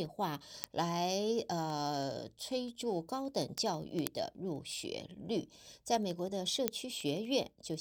划来呃，催促高等教育的入学率。在美国的社区学院，就